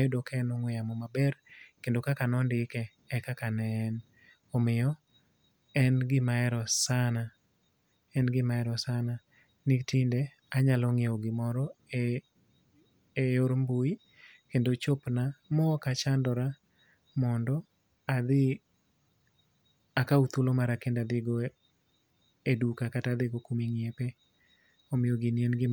ayudo ka en ong'we yamo maber, kendo kaka ne ondike e kaka ne en. Omiyo en gima ahero sana. En gima ahero sana. Ni tinde anyalo nyiewo gimoro e, ei, yor mbui, kendo chopna ma ok achandora mondo adhi, akaw thuolo mara kendo adhi go e duka kata adhi go kuma inyiepe. Omiyo gini en gima